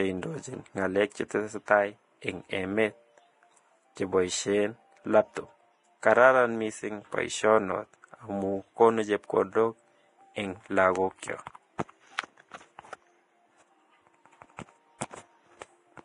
indochin ngalek che tesetai eng emet che boishen laptop kororon mising boisho not amu gonu chepkondok eng lakok chok.